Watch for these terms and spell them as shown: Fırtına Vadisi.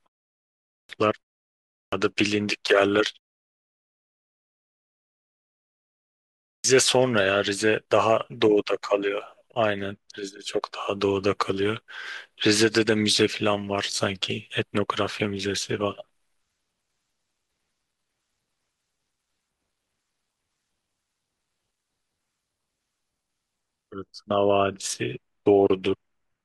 Taraflar bayağı da bilindik yerler. Rize sonra ya Rize daha doğuda kalıyor. Aynen Rize çok daha doğuda kalıyor. Rize'de de müze falan var sanki. Etnografya müzesi var. Fırtına Vadisi doğrudur.